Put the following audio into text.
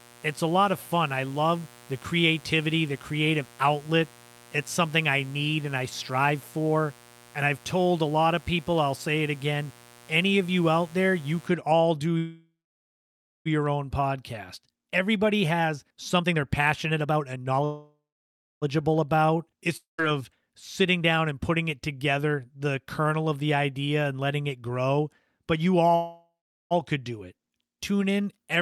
It's a lot of fun. I love the creativity, the creative outlet. It's something I need and I strive for. And I've told a lot of people, I'll say it again any of you out there, you could all do your own podcast. Everybody has something they're passionate about and knowledgeable about. It's of sitting down and putting it together, the kernel of the idea and letting it grow, but you all could do it. Tune in